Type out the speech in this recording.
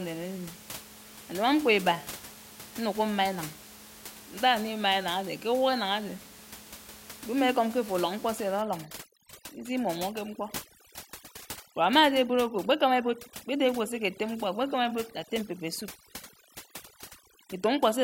unen ádedé. Anamañmpkó íba, ñnukò mmá enañ, ñtak anníí mágá enañ adé ke awòk enañ adé mkpim'ekom ke afo aróñ mpkó se aróróñ, is'ímómóké mkpó, bot amadé ebod akò akpekámá ebod, akpedé agwo aseké atém mkpó, akpé kámá ebod atem pepesoup, etok mkpó